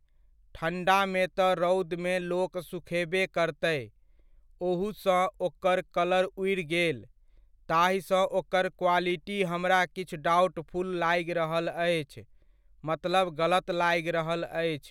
ठण्डामे तऽ रउदमे लोक सुखेबे करतै, ओहुसँ ओकर कलर उड़ि गेल, ताहिसँ ओकर क्वालिटी हमरा किछु डाउटफुल लागि रहल अछि, मतलब गलत लागि रहल अछि।